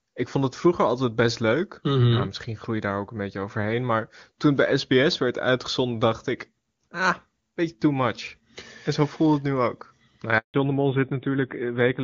Ik vond het vroeger altijd best leuk. Mhm. Nou, misschien groei daar ook een beetje overheen. Maar toen bij SBS werd uitgezonden, dacht ik, ah, beetje too much. En zo voelde het nu ook. Nou ja, John de Mol zit natuurlijk eh, wekelijks